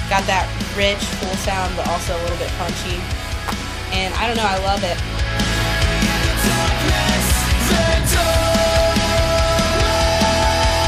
got that rich, full sound, but also a little bit punchy. And I don't know, I love it.